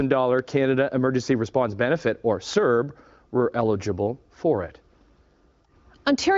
Canada Emergency Response Benefit, or CERB, were eligible for it. Ontario's